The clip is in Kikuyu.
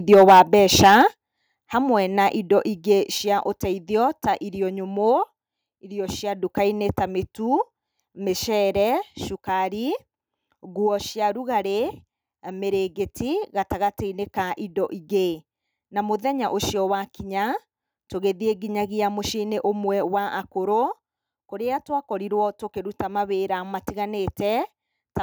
wa mbeca, hamwe na indo ingĩ cia ũteithio ta irio nyũmũ, irio cia nduka-inĩ ta mĩtu, mĩcere, cukari, nguo cia rugarĩ, mĩrĩngĩti, gatagatĩ-inĩ ka indo ingĩ. Na mũthenya ũcio wakinya, tũgĩthiĩ nginyagia mũciĩ-inĩ ũmwe wa akũrũ, kũrĩa twakorirwo tũkĩruta mawĩra matiganĩte, ta